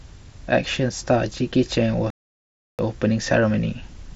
action star Jackie Chan was opening ceremony